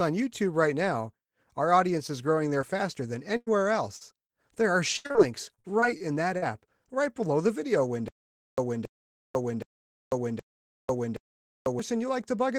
on YouTube right now. Our audience is growing there faster than anywhere else. There are share links right in that app, right below the video window. person you like to bug